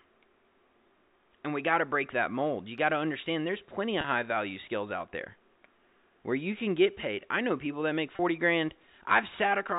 And we got to break that mold. You got to understand there's plenty of high value skills out there where you can get paid. I know people that make 40 grand. I've sat across